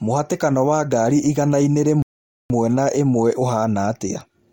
mũhatĩkano wa ngari igana-inĩ rĩmwe na ĩmwe ũhaana atĩa